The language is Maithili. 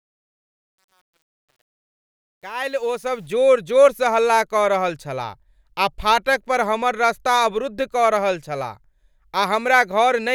परेशान करय वाला होइत छथि। काल्हि ओसब जोर जोरसँ हल्ला कऽ रहल छलाह आ फाटक पर हमर रस्ता अवरुद्ध कऽ रहल छलाह, आ हमरा घर नहि